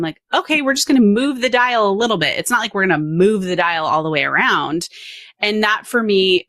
like, okay, we're just going to move the dial a little bit. It's not like we're going to move the dial all the way around. And that for me